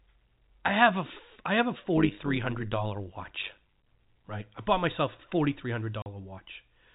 I have a I have a forty three hundred dollar watch, right? I bought myself a forty three hundred dollar watch,